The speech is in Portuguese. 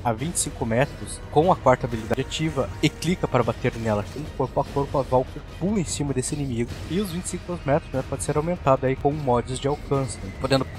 a 25 metros com a quarta habilidade ativa e clica para bater nela com corpo a corpo, a Valkyrie pula em cima desse inimigo e os 25 metros né, pode ser aumentado aí com mods de alcance, né, podendo